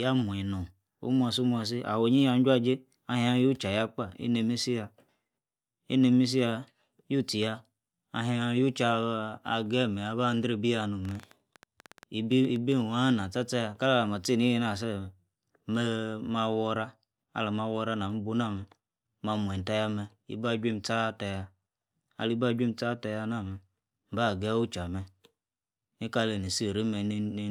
yah muenyi norn, omuasi- omuasi, inyi nia juajei ahia yu-chayah kpah inimisi yah. inimisi yah. youtchi yah. ahia your-tcha ageyi- menyi aba dribi yah no'm meh, ibi- ibeim wah i nah tcha- tcha yah. kalala mah tchei neina sef- meh neeh. man- worah, alama worah narr- bu nameh. mah muenyi tah yah meh. iba- chwuim tchaah tayah. alibi ah- chwuim tchaah tayah nah- meh. mba geyi ucha- ah meh. ika leini siri meh ni- nieidi-